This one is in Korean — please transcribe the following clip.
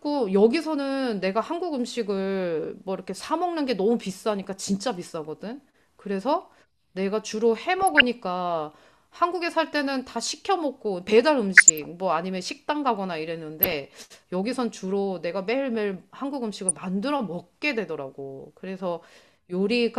조금 여기서는 내가 한국 음식을 뭐 이렇게 사 먹는 게 너무 비싸니까 진짜 비싸거든. 그래서 내가 주로 해 먹으니까 한국에 살 때는 다 시켜 먹고 배달 음식 뭐 아니면 식당 가거나 이랬는데 여기선 주로 내가 매일매일 한국 음식을 만들어 먹게 되더라고. 그래서 요리가